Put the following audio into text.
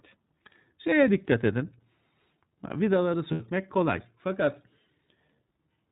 Evet. Şeye dikkat edin. Vidaları sökmek kolay. Fakat